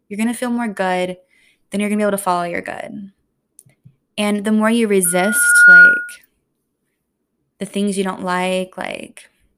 You're going to feel more good. Then you're going to be able to follow your good. And the more you resist, like the things you don't like, like